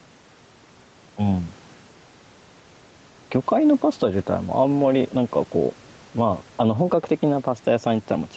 うん。魚介のパスタ自体もあんまり、なんかこう、まあ、あの、本格的なパスタ屋さん行ったらもち